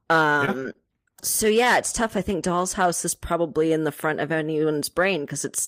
Um, yeah. So yeah, it's tough. I think Doll's House is probably in the front of anyone's brain because it's